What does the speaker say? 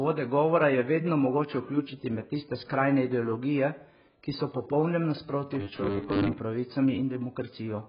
svobode govora je vedno mogoče vključiti med tiste skrajne ideologije, ki so v popolnem nasprotju s človekovimi pravicami in demokracijo.